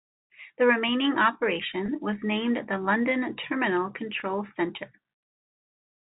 The remaining operation was named the London Terminal Control Centre.